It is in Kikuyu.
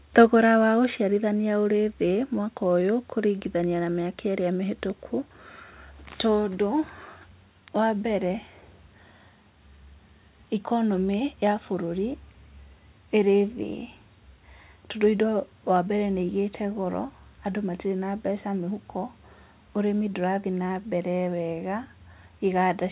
Thogora wa gũciarithania ũrĩ thĩ mwaka ũyũ kũringithania na mĩaka ĩrĩa mĩhĩtũku. Tondũ wa mbere, economy ya bũrũri ĩrĩ thĩ. Tondũ indo wa mbere nĩ igĩte goro. Andũ matĩrĩ na mbeca mĩhuko, ũrĩmi ndũrathiĩ na mbere wega, iganda